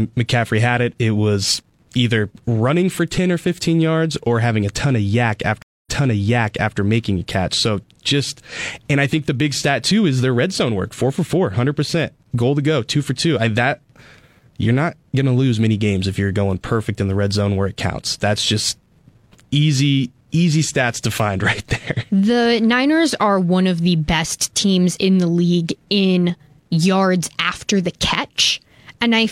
McCaffrey had it, it was either running for 10 or 15 yards or having a ton of YAC after making a catch. So just, and I think the big stat too is their red zone work four for four, 100%. Goal to go, two for two. I, that, you're not going to lose many games if you're going perfect in the red zone where it counts. That's just easy, easy stats to find right there. The Niners are one of the best teams in the league in yards after the catch. And I